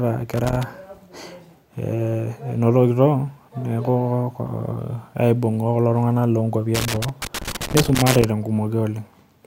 enotokito aaibunga kulo tung'ana loo nkuapi eboo nisumate oleng